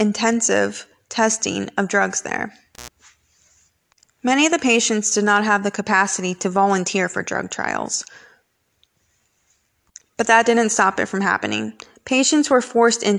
intensive testing of drugs there. Many of the patients did not have the capacity to volunteer for drug trials, but that didn't stop it from happening. Patients were forced into